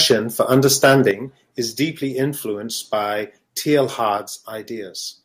passion for understanding is deeply influenced by Teilhard's ideas.